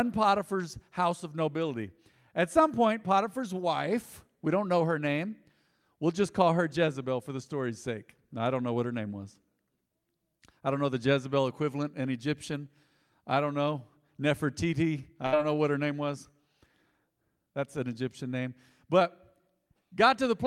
Potiphar's house of nobility. At some point, Potiphar's wife, we don't know her name, we'll just call her Jezebel for the story's sake. Now, I don't know what her name was. I don't know the Jezebel equivalent in Egyptian. I don't know. Nefertiti, I don't know what her name was. That's an Egyptian name. But Got to the